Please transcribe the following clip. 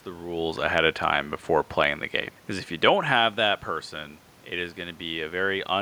the rules ahead of time before playing the game. Because if you don't have that person, it is going to be a very